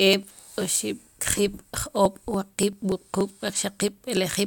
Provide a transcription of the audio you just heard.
K'eeb' oxib' kjiib' jo'b' waqiib' wuquub' wajxaqiib' b'elejeb'